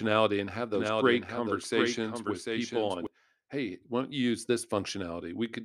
functionality and have those great conversations with people on, hey, why don't you use this functionality? We could